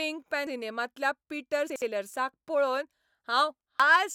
pink Panther सिनेमांतल्या Peter सेलर्साक पळोवन हांव हांस